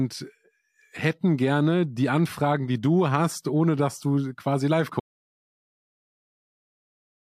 und hätten gerne die Anfragen, die du hast, ohne dass du quasi Life-Coach